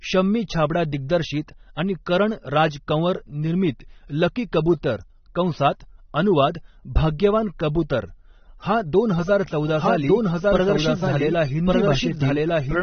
शम्मी छाबड़ा दिग्दर्शित आणि करण राज कंवर निर्मित लकी कबुतर कंसात अनुवाद भाग्यवान कबुतर हा दोन हजार चौदा साली प्रदर्शित झालेला हिंदी भाषेतील